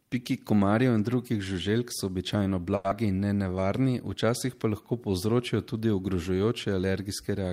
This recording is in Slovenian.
Piki komarjev in drugih žuželk so običajno blagi in nenevarni, včasih pa lahko povzročijo tudi ogrožajoče alergijske